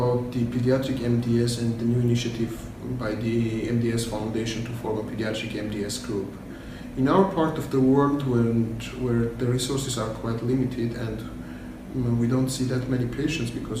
about the pediatric MDS and the new initiative by the MDS Foundation to form a pediatric MDS group. In our part of the world when, where the resources are quite limited and we don't see that many patients because